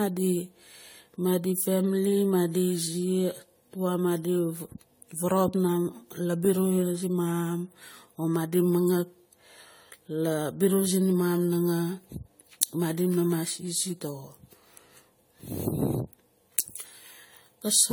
madi madi family madi zi tuwa madi vaarop la biru zimum or madi mangat lar biru zimun nanga madina mas izi doxo ga soxot